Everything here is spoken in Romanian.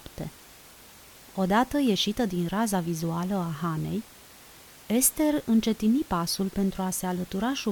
Odată ieșită din raza vizuală a Hanei, Esther încetini pasul pentru a se alătura